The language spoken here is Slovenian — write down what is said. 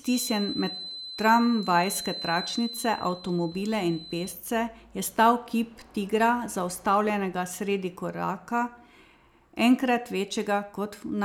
stisnjen med tramvajske tračnice, avtomobile in pešce, je stal kip tigra, zaustavljenega sredi koraka, enkrat večjega kot v